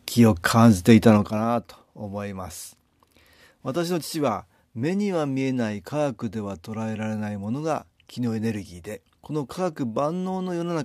気を感じていたのかなと思います私の父は目には見えない科学では捉えられないものが気のエネルギーでこの科学万能の世の